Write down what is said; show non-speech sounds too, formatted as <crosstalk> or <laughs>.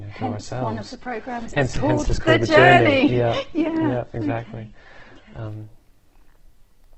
know, hence to ourselves. one of the programs. Hence, it's hence it's called the, the journey. journey. Yeah, <laughs> yeah, yeah, exactly. Okay. Um,